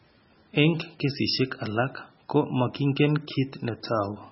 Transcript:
Eng' kesishek alak ko makingen kit netou.